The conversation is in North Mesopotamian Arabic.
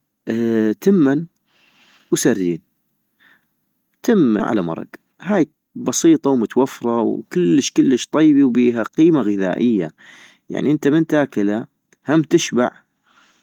، تمن وسردين -تمن وعلى مركز ، هاي بسيطة ومتوفرة وكلش كلش طيبين وبيها قيمة غذائية - يعني انت من تاكلا هم تشبع